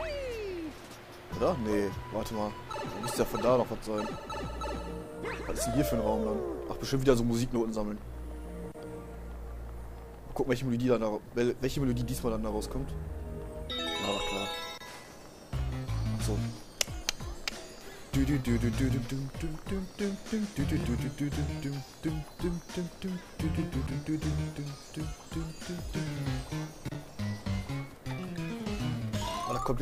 Oder? Nee, warte mal. Da müsste ja von da noch was sein. Was ist denn hier für ein Raum dann? Ach, bestimmt wieder so Musiknoten sammeln. Mal gucken, welche Melodie, dann da, welche Melodie diesmal dann da rauskommt. Na, ja, klar. Achso. Aber da kommt